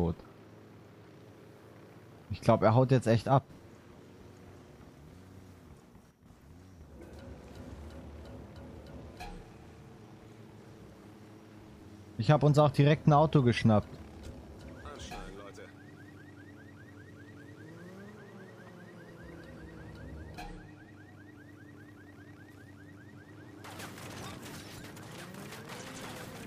tot. Ich glaube, er haut jetzt echt ab. Ich habe uns auch direkt ein Auto geschnappt.